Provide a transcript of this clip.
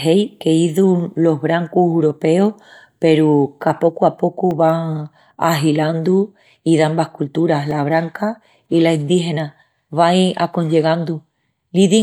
apartheid que hizun los brancus uropeus peru qu’a pocu a pocu vá ahilandu i dambas colturas, la branca i la endígina, vain aconllegandu. L'izin